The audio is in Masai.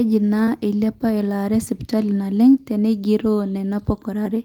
eji naa eilepa elaare esipitali naleng tenegiroo nena pokirare